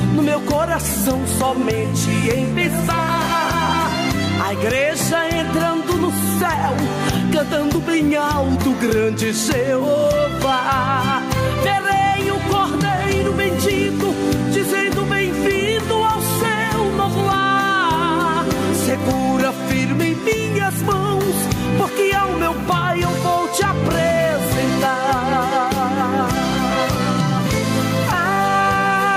no meu coração somente em pensar. A igreja entrando no céu, cantando bem alto, grande Jeová. Verei o cordeiro bendito, dizendo bem-vindo ao seu novo lar. Segura firme em minhas mãos, porque ao meu Pai eu vou te apresentar.